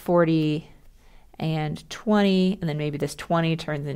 40 and 20, and then maybe this 20 turns